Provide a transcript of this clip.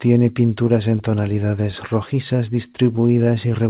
Contiene pinturas en tonalidades rojizas distribuidas irregularmente